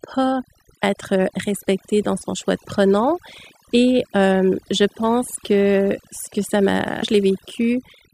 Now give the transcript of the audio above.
pas être respecté dans son choix de pronom. Et euh, je pense que ce que ça m'a je l'ai vécu. Il